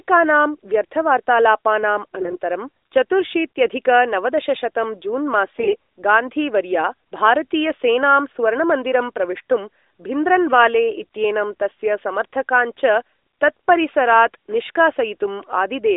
अनेकानां व्यर्थवार्तालापानाम् अनन्तरं, चतुर्शीत्यधिक नवदशशतं जून् मासे गान्धी वर्या भारतीयसेनां स्वर्णमन्दिरं प्रविष्टुं, भिन्द्रन्वाले इत्येनं तस्य समर्थकान् च तत्परिसरात् निष्कासयितुम् आदिदेश।